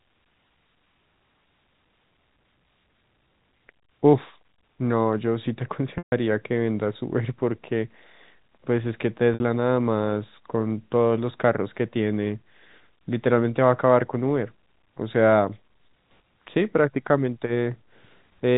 Uf, no, yo sí te aconsejaría que vendas Uber porque pues es que Tesla nada más con todos los carros que tiene, literalmente va a acabar con Uber. O sea, sí, prácticamente